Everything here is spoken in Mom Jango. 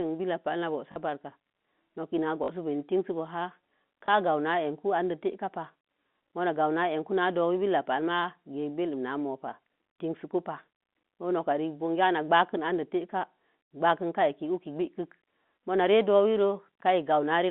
billək bo̱o̱ hur nan bosar ba'aka nok ina a bosubo ēnin har ka ha gam a alba'arka. Ka ga'uwu naa anku pa'a anguwu moo na gawu na neeku nok. Billək pa har ma gegik bildum na mo̱o̱ pa tin su ku pa so nok ka rii kə. Ka an kwakgak an teka ba hah indei tekaba'a, kwakgak indei tekaba'a kwakgak re ā ke inin tə ka mo̱o̱na re do̱wii kan gamwe na rerei